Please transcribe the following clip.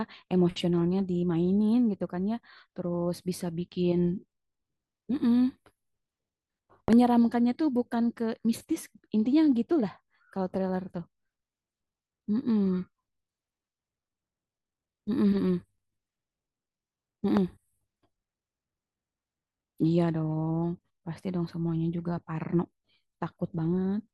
emosionalnya dimainin gitu kan ya, terus bisa bikin, Mm-mm. Menyeramkannya tuh bukan ke mistis, intinya gitulah kalau trailer tuh. Mm-mm. Mm-mm, mm-mm, mm-mm. Iya dong, pasti dong semuanya juga parno, takut banget.